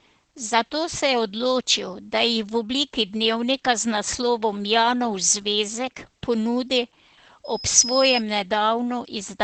Zato se je odločil, da jih v obliki dnevnika z naslovom Janov zvezek ponudi ob svojem nedavno